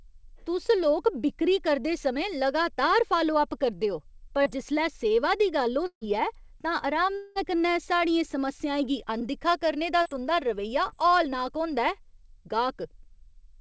तुस लोक बिक्करी करदे समें लगातार फालो अप करदे ओ, पर जिसलै सेवा दी गल्ल होंदी ऐ, तां अरामै कन्नै साढ़ियें समस्याएं गी अनदिक्खा करने दा तुं'दा रवैया हौलनाक होंदा ऐ। गाह्क